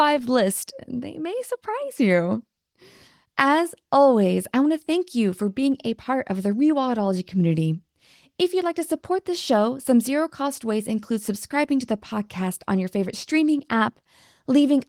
five list. They may surprise you. As always, I want to thank you for being a part of the Rewildology community. If you'd like to support the show, some zero cost ways include subscribing to the podcast on your favorite streaming app, leaving